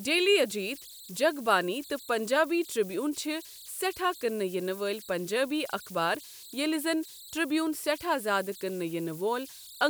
daily Ajit, Jag Bani تہٕ Punjabi Tribune چھِ سیٚٹھاہ كٕننہٕ ینہٕ وٲلۍ پنجٲبۍ اخبار یلہِ زن ٹرِ٘بیوُن سیٹھاہ زیادٕ كننہٕ ینہٕ وول